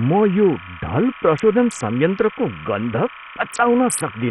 म यो ढल प्रशोधन संयन्त्रको गन्ध पचाउन सक्दिनँ।